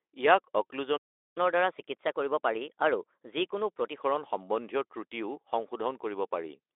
ইয়াক অক্লুচনৰ দ্বাৰা চিকিৎসা কৰিব পাৰি, আৰু যিকোনো প্ৰতিসৰণ-সম্বন্ধীয় ত্ৰুটিও সংশোধন কৰিব পাৰি।